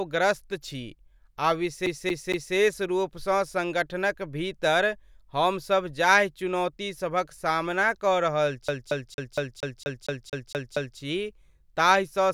तनावग्रस्त छी आ विशेष रूपसँ सङ्गठनक भीतर हमसभ जाहि चुनौति सभक सामना कऽ रहल छी ताहिसँ